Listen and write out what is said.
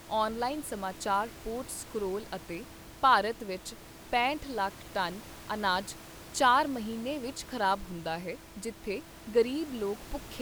online ਸਮਾਚਾਰ port Scroll ਅਤੇ ਭਾਰਤ ਵਿੱਚ ਪੈਂਹਟ ਲੱਖ ਟਨ ਅਨਾਜ ਚਾਰ ਮਹੀਨੇ ਵਿੱਚ ਖ਼ਰਾਬ ਹੁੰਦਾ ਹੈ, ਜਿੱਥੇ ਗ਼ਰੀਬ ਲੋਕ ਭੁੱਖੇ